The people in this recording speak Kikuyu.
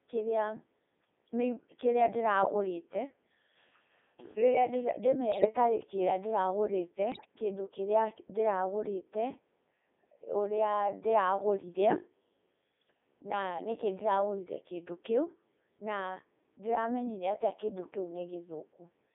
kĩrĩa ndĩragũrĩte, rĩrĩa ndĩmere, tarĩki ĩrĩa ndĩragũrĩte kĩndũ kĩrĩa ndĩragũrĩte, ũrĩa ndĩragũrire na nĩkĩ ndĩragũrire kĩndũ kĩu na ndĩramenyire atĩa kĩndũ kĩu nĩ gĩthũku